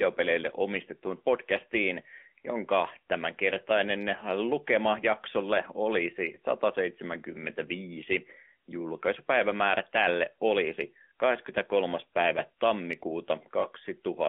videopeleille omistettuun podcastiin, jonka tämänkertainen lukema jaksolle olisi 175. Julkaisupäivämäärä tälle olisi 23. päivä tammikuuta